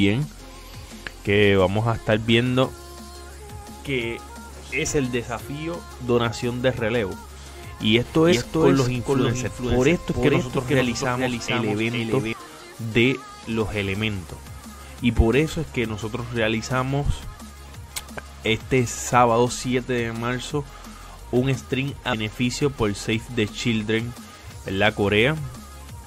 que vamos a estar viendo que es el desafío donación de relevo y esto es con los influencers. Por esto es que nosotros realizamos el evento de los elementos. Y por eso es que nosotros realizamos este sábado 7 de marzo un stream a beneficio por Save the Children, en la Corea,